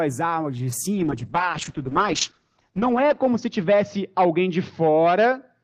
as águas de cima, de baixo e tudo mais, não é como se tivesse alguém de fora,